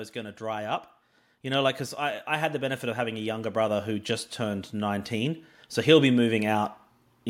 going to dry up? You know, like because I I had the benefit of having a younger brother who just turned nineteen, so he'll be moving out, you